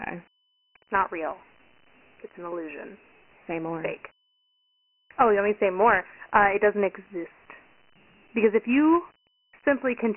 Okay. It's not real, it's an illusion. Say more. It's fake. Oh, you want me to say more? Uh, it doesn't exist. Because if you simply